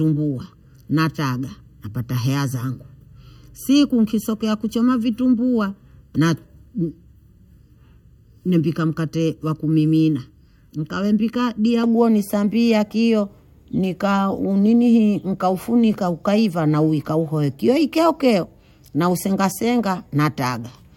mbuwa. Na taga, na pata heya zangu. Siku mkisoke ya kuchoma vitu mbuwa, na mbika mkate wakumimina. Mkawembika diya guo, nisambia kiyo. Nika nini hii nika ufu, nika ukaiva, na uweka uwekio. Ikeoke, na usenga senga, na taga.